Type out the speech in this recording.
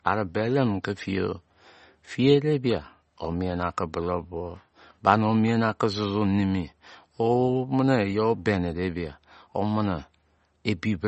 Ani beli ki fiye o. Fiye de bia, wo mien ni aki bulou bo. Bano mie aki zozo nemi. Womini oyo ọ beni de bia wo ebi